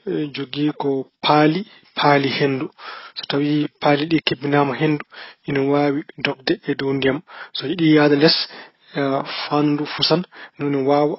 jogii ko paali, paali henndu. So tawi paali ɗi kebbinaama henndu, ina waawi dogde e dow ndiyam. So yiɗi yahde les, faandu fusan, waawa